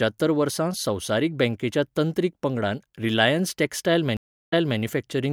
पंच्यात्तर वर्सा संवसारीक बँकेच्या तंत्रीक पंगडान 'रिलाएन्स टॅक्सटायल मॅन्यूफेक्चरींग